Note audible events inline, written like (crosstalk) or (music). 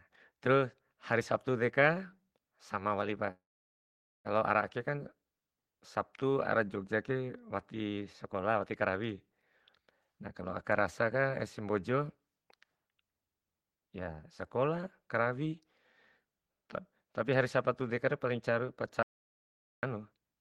Terus hari sabtu deka sama walipa, kalo ara akekan sabtu ara jogja ke wati sakola wati karawi, na kalo aka rasaka ese mbojo ya sakola, karawi (hesitation) tapi hari sapatu dekare paling caru (unintelligible) caru anu,